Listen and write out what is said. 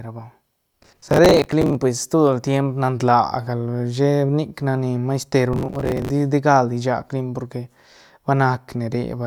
ra banga sa re clim pues todo el tiemp nan laa gal she nic nac ni mas teru nu re ti- ti galdi shia clim porque va nac ne re